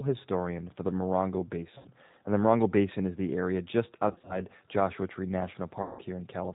historian for the Morongo Basin. And the Morongo Basin is the area just outside Joshua Tree National Park here in